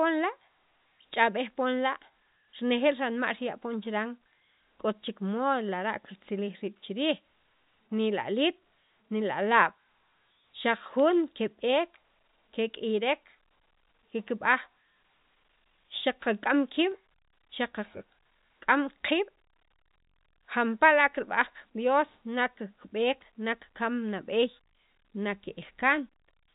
poon la', rich'ab'ej poon la', renejeel ranma' riya' poon chiran, k'ot chek mod lara' kirtzilij riib' chiriij ni laliit, ni lalaab' xaj juun keb'eek, kek'iyrek kikb'aj xaqa k'am kiib' xaqa k'am qiib', jampala' la' kirb'aj li qa Dios na qqab'eek, na kikam nab'eey, na ke'l kaan,